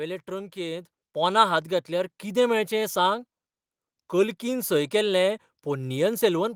ट्रंकेंत पोंदां हात घातल्यार कितें मेळचें, सांग? कल्कीन सय केल्लें पोन्नियीन सेल्वन